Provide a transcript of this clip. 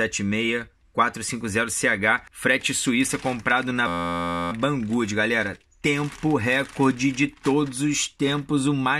776 450CH, frete suíça comprado na Banggood, galera tempo recorde de todos os tempos, o mais